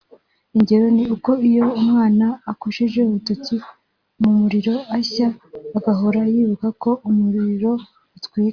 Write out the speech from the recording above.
Ingero ni uko iyo umwana akojeje urutoki mu muriro ashya agahora yibuka ko umuriro utwikana